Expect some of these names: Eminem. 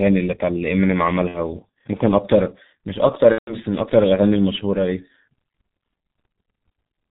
الأغاني اللي بتاع اللي إمينيم عملها وممكن أكتر مش أكتر بس من أكتر الأغاني المشهورة